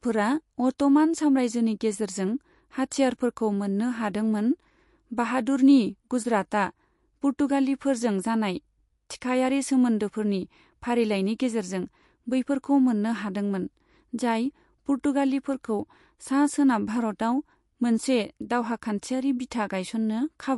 अट'मान साम्रायजोनि गेजेरजों हाथियारफोरखौ मोन्नो हादोंमोन, बहादुरनि गुजरातआ पुर्तगालिफोरजों जानाय थिखायारि सोमोन्दोफोरनि फारिलायनि गेजेरजों बैफोरखौ मोन्नो हादोंमोन, जाय पुर्तगालिफोरखौ सा सोनाब भारतआव मोनसे दावहाखान्थियारि बिथा गायस'न्नो खाबु